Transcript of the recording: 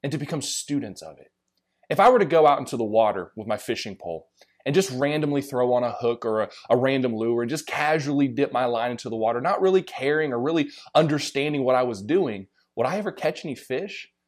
and to become students of it. If I were to go out into the water with my fishing pole and just randomly throw on a hook or a, a, random lure and just casually dip my line into the water, not really caring or really understanding what I was doing, would I ever catch any fish?